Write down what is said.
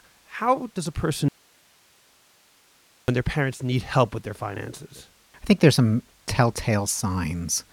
how does a person when their parents need help with their finances? I think there's some telltale signs